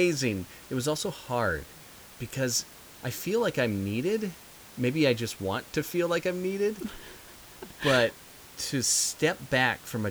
amazing. It was also hard because I feel like I'm needed maybe I just want to feel like I'm needed. but to step back from a